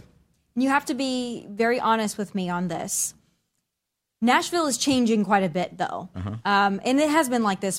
You have to be very honest with me on this. Nashville is changing quite a bit, though, uh-huh. um, and it has been like this